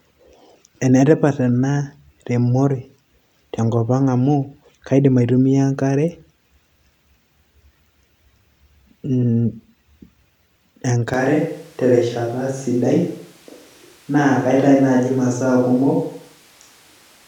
Enetipat ena temor tenkop ang amu kaidim aitumia enkare break enkare terishata sidai naa kaitai naai masaa kumok